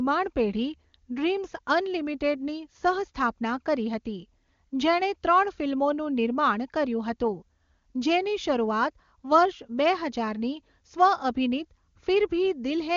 નિર્માણ પેઢી ડ્રિમ્ઝ અનલિમિટેડની સહ સ્થાપના કરી હતી, જેણે ત્રણ ફિલ્મોનું નિર્માણ કર્યું હતું, જેની શરૂઆત વર્ષ બે હજારની સ્વ અભિનીત 'ફિર ભી દિલ હૈ